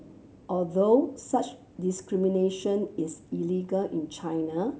although such discrimination is illegal in China